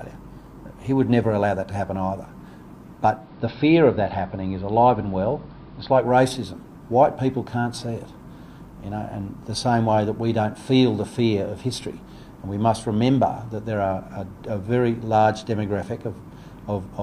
he would never allow that to happen either. But the fear of that happening is alive and well. It's like racism. White people can't see it, you know, and the same way that we don't feel the fear of history. And we must remember that there are a, a very large demographic of, of,